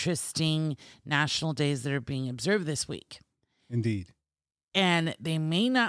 interesting national days that are being observed this week. Indeed. And they may not